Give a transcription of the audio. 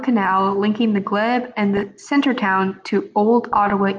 Canal linking the Glebe and Centretown to Old Ottawa